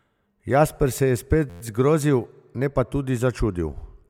Jasper se je spet zgrozil, ne pa tudi začudil.